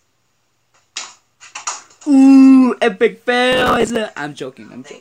Ooh, epic fail! Is it? I'm joking. I'm joking.